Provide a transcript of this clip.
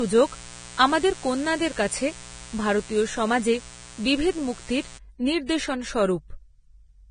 সুযোগ আমাদের কন্যাদের কাছে ভারতীয় সমাজে বিভেদমুক্তির নিদর্শনস্বরূপ।